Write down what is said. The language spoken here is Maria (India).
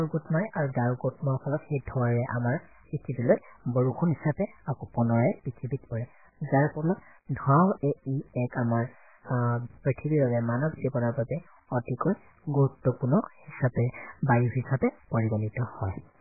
गुत् मरे। अर् दर् गुत् मर् फलोग् हेइ ध्वर् ए अमर् पिति बिलोइ। भरु खुन् हिसपे अको पनोर् ए पिति बित् परे। जर् पनोर् ध्वर् ए ए एक् अमर् प्रिथिबि रोबे मनब् जेपोनर् बबे। अतिकोइ गुर्तो कुनो हिसपे बैउ हिसपे परिगनित अहयत्।